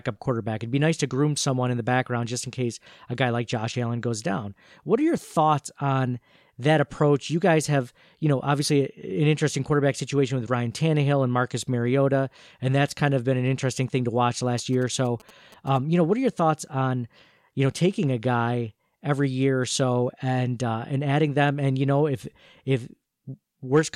backup quarterback. It'd be nice to groom someone in the background just in case a guy like Josh Allen goes down. What are your thoughts on that approach? You guys have, you know, obviously an interesting quarterback situation with Ryan Tannehill and Marcus Mariota, and that's kind of been an interesting thing to watch last year. So, um, you know, what are your thoughts on, you know, taking a guy every year or so and uh, and adding them and you know if if worst